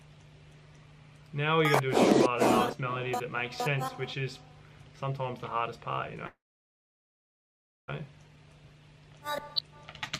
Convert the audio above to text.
now we're going to do a short and nice melody that makes sense, which is sometimes the hardest part, you know?